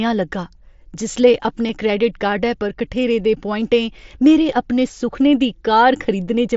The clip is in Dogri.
जनेहा लग्गा जिसलै अपने क्रैडिट कार्डै पर कठेरे दे पोआइंटें मेरे अपने सुखनें दी कार खरीदने